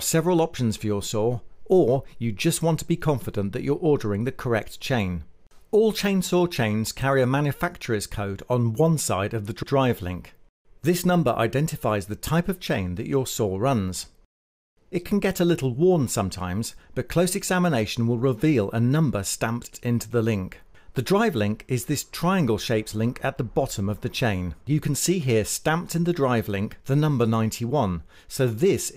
several options for your saw, or you just want to be confident that you're ordering the correct chain. All chainsaw chains carry a manufacturer's code on one side of the drive link. This number identifies the type of chain that your saw runs. It can get a little worn sometimes, but close examination will reveal a number stamped into the link. The drive link is this triangle shaped link at the bottom of the chain. You can see here stamped in the drive link the number 91, so this